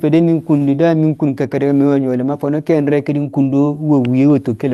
fe̱de̱ kun da mi̱ kun kekkedek mi̱ nyu̱wo̱ we̱ li̱ma fo̱no̱ ke̱e̱shi̱ di̱re̱ kung bo nwe̱ mwi̱ye̱ nwe̱ tokkel